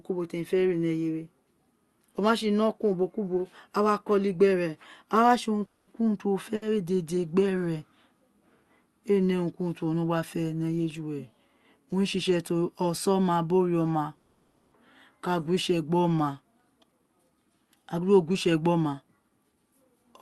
ku ubo temfe re ni eyemi oma tsi ino kun ubo kuubo awa ko uli gbere awa tse urun ku urun tibuwo fe we dede gbere we ne utun ku urun ti wo no gne fw ni eyewe ju were owun re tsi oson ma to oma bi ore ona ka kubwo itse gbi oma gin di uwo do gu wo itse gbe oma